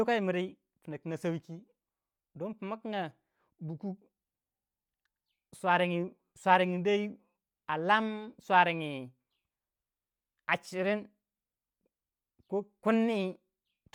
yi miri puna sarki swaringi alan swaringi acirin kun ni